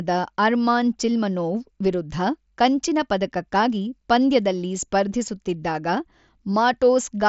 Arman Chilmanov ವಿರುದ್ಧ ಕಂಚಿನ ಪದಕಕ್ಕಾಗಿ ಪಂದ್ಯದಲ್ಲಿ ಸ್ಪರ್ಧಿಸುತ್ತಿದ್ದಾಗ ಮಾಟೋಸ್